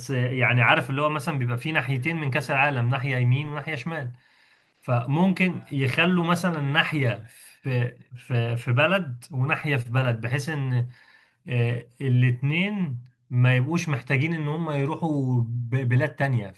يعني عارف اللي هو مثلا بيبقى في ناحيتين من كأس العالم ناحية يمين وناحية شمال فممكن يخلوا مثلا ناحية في في في بلد وناحية في بلد بحيث ان آه، الاتنين ما يبقوش محتاجين ان هم يروحوا ب- بلاد تانية